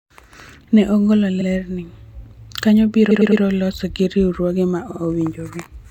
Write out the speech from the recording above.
Ne ogolo ler ni, kanyo biro loso gi riwruoge ma owinjore